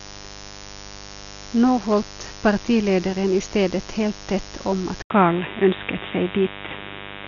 - Nå holdt partilederen i stedet helt tett om at Carl ønsket seg dit.